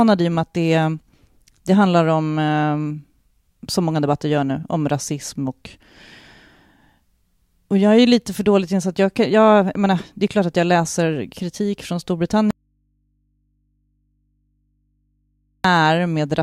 i och med att det, det handlar om, eh, som många debatter gör nu, om rasism och och jag är lite för dåligt insatt. Jag, jag, jag menar, det är klart att jag läser kritik från Storbritannien är med